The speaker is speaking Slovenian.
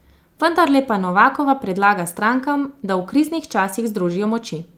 Vendarle pa Novakova predlaga strankam, da v kriznih časih združijo moči.